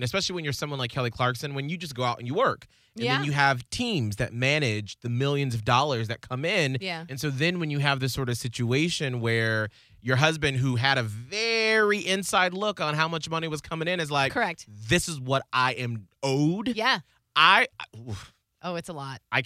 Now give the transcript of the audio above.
know, especially when you're someone like Kelly Clarkson, when you just go out and you work. And yeah. then you have teams that manage the millions of dollars that come in. Yeah. And so then when you have this sort of situation where your husband, who had a very inside look on how much money was coming in, is like, correct. This is what I am owed. Yeah. I. Oh, it's a lot. I